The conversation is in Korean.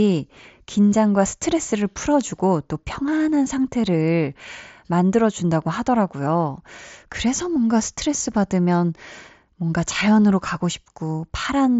긴장과 스트레스를 풀어주고 또 평안한 상태를 만들어준다고 하더라고요. 그래서 뭔가 스트레스 받으면 뭔가 자연으로 가고 싶고, 파란